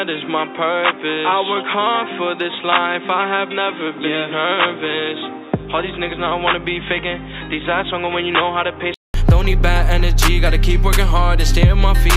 is my purpose. I work hard for this life, I have never been yeah. nervous. All these niggas now wanna be faking. These eyes hunger when you know how to pace it. Don't need bad energy, gotta keep working hard and stay at my feet.